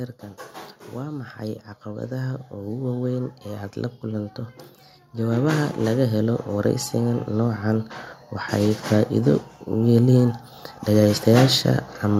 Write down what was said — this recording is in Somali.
heerkan? Waa maxay caqabadaha ugu waaweyn ee aad la kulanto? Jawaabaha laga helo wareysiga noocan ah waxay faa’iido u yihiin dhagaystayaasha ama